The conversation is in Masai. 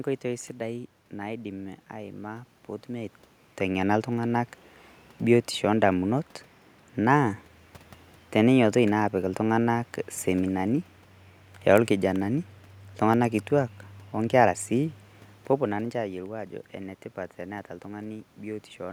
inkoitoi sidan naidim aimaa peetumi aiteng'ena iltung'anak tebiotisho oondamunot naa teninyiototoi naa aapik iltung'anak seminani orkijanani, iltung'anak kituaak onkera sii peepuo naa ninche aayiolou ajo enetipat eneeta oltung'ani biotisho